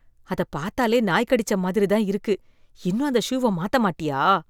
அத பாத்தாலே நாய் கடிச்ச மாதிரி தான் இருக்குது இன்னும் அந்த ஷூவ மாத்த மாட்டியா?